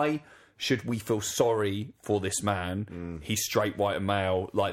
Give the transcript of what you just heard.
should we feel sorry for this man? Mm. He's straight white and male, like